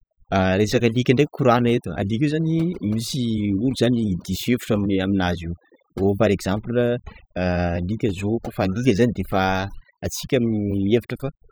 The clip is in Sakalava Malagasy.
ah resaka alika ndraiky zany korana eto, alika io zany misy olo zany diso hevitra amle- aminazy io, oh par exemple ah alika zao koa fa alika zany de fa ah antsika mihevitra fa